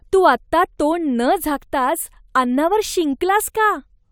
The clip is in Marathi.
तू आत्ता तोंड न झाकताच अन्नावर शिंकलास का?